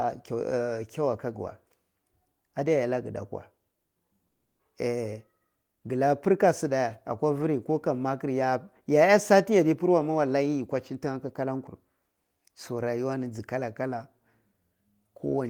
kyan aka gi we hade iya laga kyan wey a gilika pri so si’idta akwa viri koh ka maker ya iya sati yadi pir ma weh wallai yi gwachini tin ye aka kalae kur so rayuwa ni ji kala ko wani